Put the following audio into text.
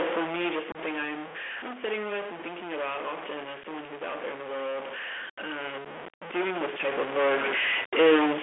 like for me just something i'm i'm sitting with and thinking about often as someone who's out there in the world um doing this type of work is